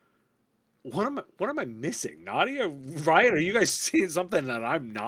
what am I, what am I missing? Nadia, Ryan, are you guys seeing something that I'm